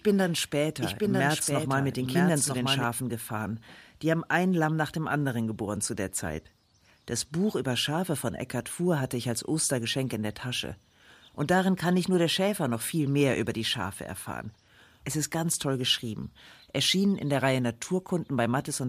Ich bin dann später, im März, nochmal mit den Kindern zu den Schafen gefahren. Die haben ein Lamm nach dem anderen geboren zu der Zeit. Das Buch über Schafe von Eckhard Fuhr hatte ich als Ostergeschenk in der Tasche. Und darin kann nicht nur der Schäfer noch viel mehr über die Schafe erfahren. Es ist ganz toll geschrieben. Erschienen in der Reihe Naturkunden bei Mattes und